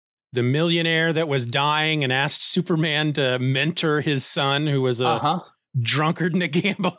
The millionaire that was dying and asked Superman to mentor his son, who was a uh-huh. drunkard and a gambler.